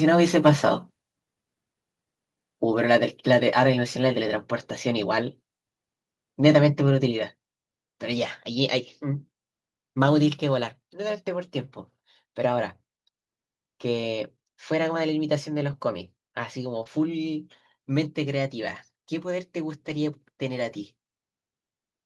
si no hubiese pasado. Uh, pero la, tel- la, te- ahora ilusión la teletransportación igual, netamente por utilidad. Pero ya, allí hay mm, más útil que volar. Netamente por tiempo. Pero ahora. que fuera como de la limitación de los cómics, así como full mente creativa. ¿Qué poder te gustaría tener a ti?